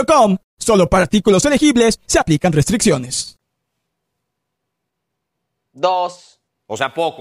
Solo para artículos elegibles se aplican restricciones. Dos. O sea, poco,